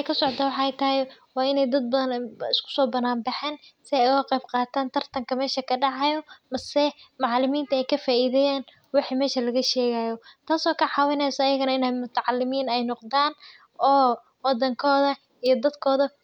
kasocdo waxey taxay wa in dad badhan ugasobanaan baxen si ey ugaqeb qataan tar tarnka mesha kadacayo mise macaliminta ey kafaidheyan waxa mesha lagashegay taas oo kacawineyso in ey mutacalimiin noqdan oo wadankodha iyo dadkoodha